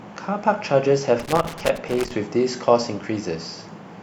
car park charges have not kept pace with these cost increases